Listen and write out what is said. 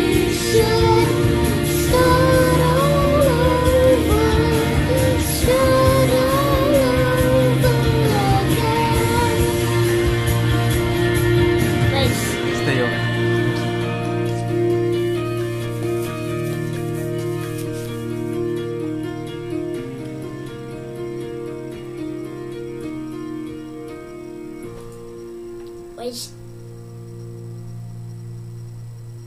Wait.